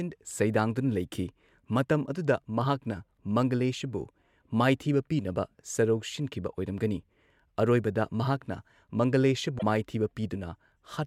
ꯁꯩꯗꯥꯡꯗꯨꯅ ꯂꯩꯈꯤ, ꯃꯇꯝ ꯑꯗꯨꯗ ꯃꯍꯥꯛꯅ ꯃꯪꯒꯂꯦꯁꯥꯕꯨ ꯃꯥꯏꯊꯤꯕ ꯄꯤꯅꯕ ꯁꯔꯧ ꯁꯤꯟꯈꯤꯕ ꯑꯣꯔꯝꯒꯅꯤ, ꯑꯔꯣꯏꯕꯗ ꯃꯍꯥꯛꯅ ꯃꯪꯒꯂꯦꯁꯥꯕꯨ ꯃꯥꯏꯊꯤꯕ ꯄꯤꯗꯨꯅ